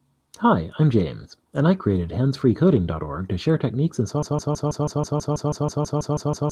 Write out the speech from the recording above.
Hi, I'm James, and I created handsfreecoding.org to share techniques and software